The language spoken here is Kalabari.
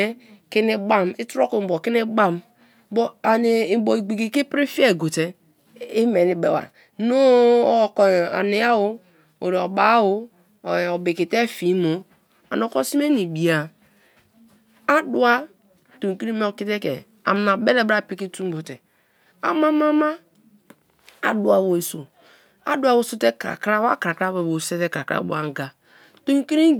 me kiri bam i tro ko ibu kini bam but mbo igbike kepriri fia gote imeni be ba no oko ani-o o bike te fia mo ani oko sme na ibia adua tomkri me okite ke ania belebra piki tugbon te, ama mama a dug wer so adua worso te krakra wa krukra me bu sie te wa krakra me bu anga, tomkri